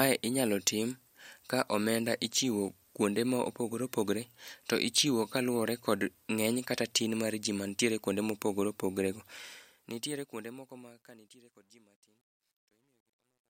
Mae inyalo tim ka omenda ichiwo kwonde mopogore opogore to ichiwo kaluore kod ng'eny kata tin mar ji mantiere kwonde ma opogore opogore go. Nitiere kwonde moko ma ka nitiere kod ji matin, to imiyogi omenda